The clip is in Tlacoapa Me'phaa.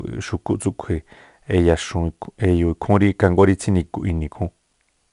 xu̱kúꞌ tsúꞌkhui̱, eya̱xuu̱n ikhúún, e̱yo̱o̱ ikhúún rí ikhaajngóó rí tsíni̱gu̱ꞌ ini̱ ikhúún